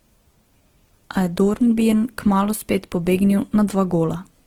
A je Dornbirn kmalu spet pobegnil na dva gola.